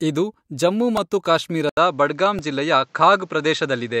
ಇದು ಜಮ್ಮು ಮತ್ತು ಕಾಶ್ಮೀರದ ಬಡ್ಗಾಮ್ ಜಿಲ್ಲೆಯ ಖಾಗ್ ಪ್ರದೇಶದಲ್ಲಿದೆ.